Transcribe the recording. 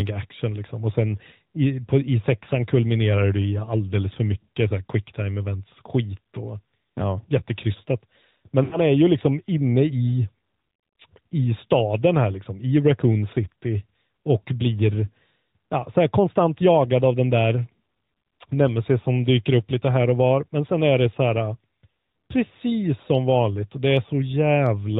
mycket action. Liksom. Och sen i, på, i sexan kulminerade det i alldeles för mycket så här quicktime events-skit och ja. jättekrystat. Men är ju liksom inne i, i staden här, liksom, i Raccoon City och blir ja, så här konstant jagad av den där Nemesis som dyker upp lite här och var. Men sen är det så här, precis som vanligt, och det är så jävla